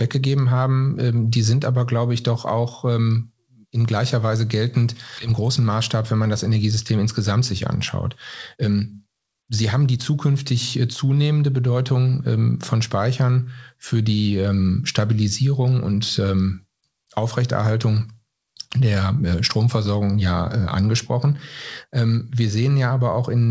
vorweggegeben haben, ähm, die sind aber, glaube ich, doch auch ähm, in gleicher Weise geltend, im großen Maßstab, wenn man das Energiesystem insgesamt sich anschaut. Ähm, Sie haben die zukünftig äh, zunehmende Bedeutung ähm, von Speichern für die ähm, Stabilisierung und ähm, Aufrechterhaltung der äh, Stromversorgung ja äh, angesprochen. Wir sehen ja aber auch